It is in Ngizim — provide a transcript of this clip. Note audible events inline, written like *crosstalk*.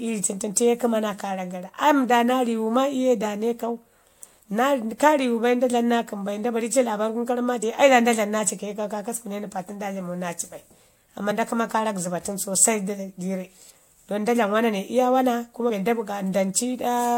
iiri tən tən tiye kəma naa karak gara, am da naa rimu ma da na ikau. "Na ri kaa rimu bai nda dlamu naa kəm bai.” Nda bari ci laabarr gun ka ramu maa ciye aida nda dlamu naa ci ke kaakasku ne nupatu nda dlamau naa ci bai. Amma nda kəma karak zəba tən sosai *unintelligible* jiirre, don nda dlamu mana ne iya wana, kuma be nda buƙa ndan ciɗa